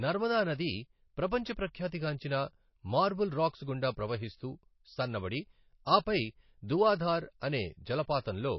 నర్మదా నది ప్రపంచ ప్రఖ్యాతి గాంచిన మార్బుల్ రాక్స్ గుండా ప్రవహిస్తూ, సన్నబడి, ఆపై ధువాధార్ అనే జలపాతంలో